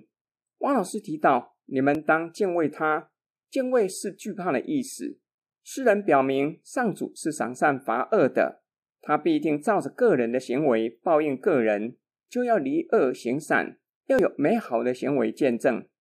王老师提到，你们当敬畏他，敬畏是惧怕的意思。诗人表明，上主是赏善罚恶的，他必定照着个人的行为报应个人。就要离恶行善，要有美好的行为见证。